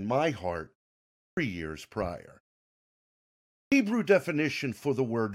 my heart three years prior. The Hebrew definition for the word